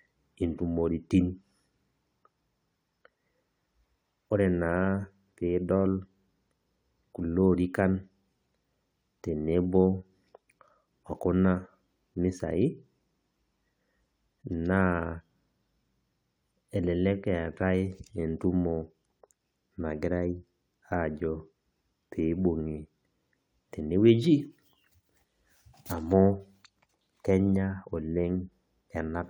intumoritin .Ore naa pidol kulo orikan okuna misai naa elelek eetae entumo naji pibungi tenewueji amu kenya